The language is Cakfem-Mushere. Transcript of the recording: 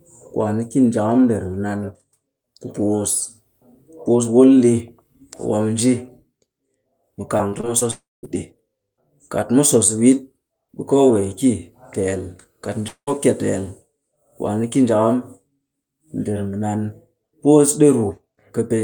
Kwaan a ki njakam nder mɨnan ku pus. Puus wul ɗi, mu waa mu nji mu kang ti mu so ɗi. Kat mu so so wit, ɓe koowee ki teel. Kat njep mop kia teel, kwaan a ki njakam nder mɨnan, puus ɗi ru kɨpee